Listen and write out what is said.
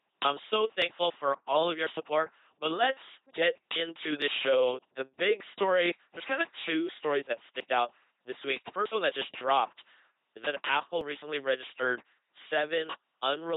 I'm so thankful for all of your support, but let's get into this show. The big story, there's kind of two stories that stick out this week. The first one that just dropped is that Apple recently registered seven